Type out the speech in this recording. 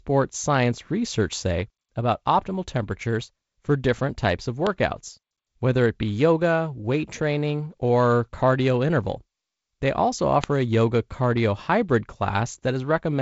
sports science research say about optimal temperatures for different types of workouts, whether it be yoga, weight training, or cardio interval? They also offer a yoga cardio hybrid class that is recommended